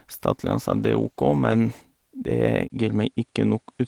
Statlig ansatt, det er OK, men det gir meg ikke nok utfordringer.